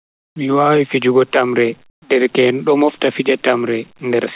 Mi wawi fijugo tamre, derke en do mofta fija tamre nder